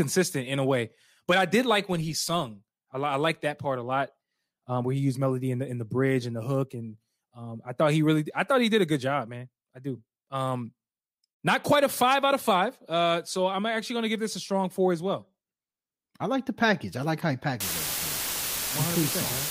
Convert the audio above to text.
inconsistent in a way. But I did like when he sung I, li- I like that part a lot, um, where he used melody in the in the bridge and the hook, and um, I thought he really, I thought he did a good job, man. I do. Um, not quite a five out of five. Uh, so I'm actually going to give this a strong four as well. I like the package. I like how he packages everything. It's a complete song. Man.